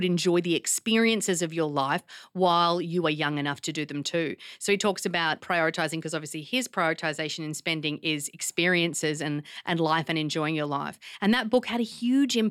enjoy the experiences of your life while you are young enough to do them too. So he talks about prioritizing because obviously his prioritization in spending is experiences and and life and enjoying your life. And that book had a huge